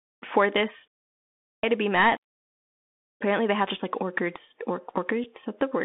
for this to be met. apparently they had just like orchards or orchards. Is that the word?